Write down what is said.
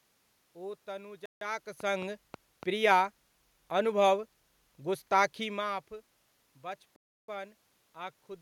ओ तनुजाक सङ्ग प्रिया', 'अनुभव', 'गुस्ताकी माफ', 'बचपन' आ